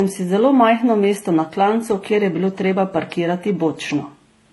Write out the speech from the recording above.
si zelo majhno mesto na klancu, kjer je bilo treba parkirati bočno.